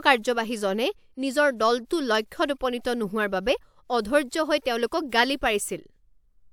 কাৰ্যবাহীজনে নিজৰ দলটো লক্ষ্যত উপনীত নোহোৱাৰ বাবে অধৈৰ্য হৈ তেওঁলোকক গালি পাৰিছিল।